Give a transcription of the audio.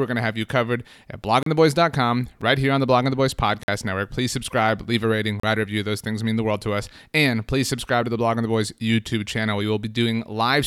we're going to have you covered at bloggingtheboys.com, right here on the Blogging the Boys podcast network. Please subscribe, leave a rating, write a review. Those things mean the world to us. And please subscribe to the Blogging the Boys YouTube channel. We will be doing live